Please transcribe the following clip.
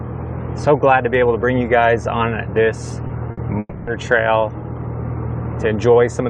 So glad to be able to bring you guys on this motor trail to enjoy some of